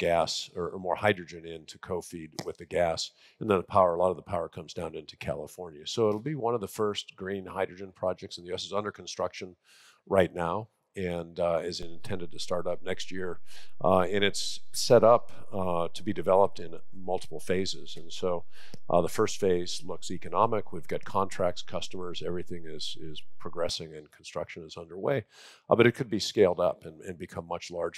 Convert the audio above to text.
gas or, or more hydrogen in to co-feed with the gas and then the power a lot of the power comes down into california so it'll be one of the first green hydrogen projects in the us is under construction right now and uh, is intended to start up next year. Uh, and it's set up uh, to be developed in multiple phases. And so uh, the first phase looks economic. We've got contracts, customers, everything is, is progressing and construction is underway. Uh, but it could be scaled up and, and become much larger